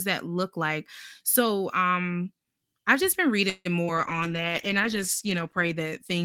that look like so um i've just been reading more on that and i just you know pray that